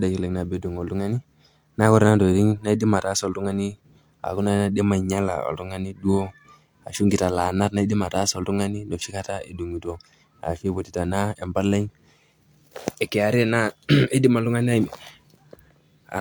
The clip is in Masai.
sidai oleng' nabo edung' oltung'ani, naa ore naa ntokitin naaidim ataasa oltung'ani aaku naa naaidim ainyala oltung'ani duo ashu nkitalaanat naaidim ataasa oltung'ani noshi kata edungito ashu eiputita naa empalai e kra naa eidim oltung'ani